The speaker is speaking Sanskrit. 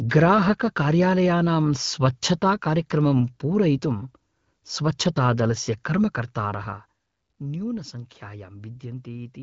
ग्राहककार्यालयानाम् स्वच्छताकार्यक्रमं पूरयितुं स्वच्छतादलस्य कर्मकर्तारः न्यूनसंख्यायां विद्यन्ते इति।